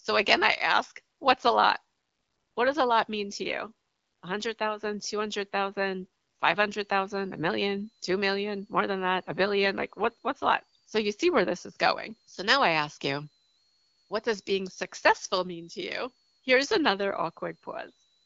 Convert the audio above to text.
So again, I ask, what's a lot? What does a lot mean to you? 100,000, 200,000, 500,000, a million, 2 million, more than that, a billion, like what what's a lot? So you see where this is going. So now I ask you, what does being successful mean to you? Here's another awkward pause.